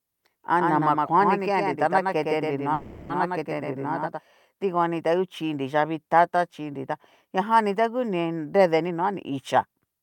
Ha nama kuan ni kennri ta naketenri noa naketenri noa tá dikuani ta u xhínri yavitata chinritá ñajanni ta ngu ni nrede ni noa ni ichi'a,